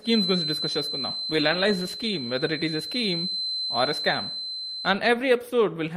schemes గురించి discuss చేసుకుందాం will analyse the scheme whether it is a scheme or a scam and every episode will